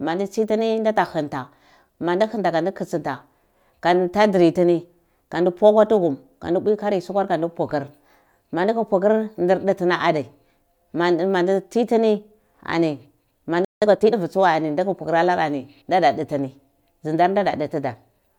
maduto tsi ti ni nda ta harnta mo ndi henta ka nda kitisnta kadni tadiri tini ka ndi pwa akwa tughum kudu pwi kwarir suka ka ndi pukur ma ndi ti pukur ndir ntitini adar mandi titini manda ta tivi tsuwai ana nkka pukar ayar duve tsuwai ani ndi ka pukur tini dzi ndar data ti tidar